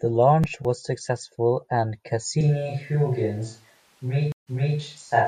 The launch was successful and "Cassini-Huygens" reached